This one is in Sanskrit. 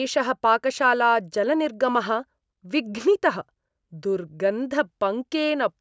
एषः पाकशालाजलनिर्गमः विघ्नितः, दुर्गन्धपङ्केन